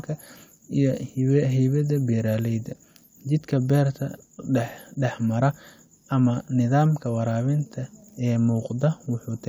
iyo hibada beeraleyda. Jidka beerta dhex mara ama nidaamka waraabinta ee muuqda wuxuu